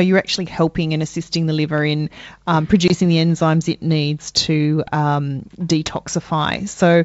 you're actually helping and assisting the liver in um, producing the enzymes it needs to um, detoxify. So